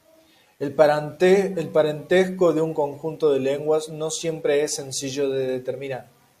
El parentesco de un conjunto de lenguas no siempre es sencillo de determinar.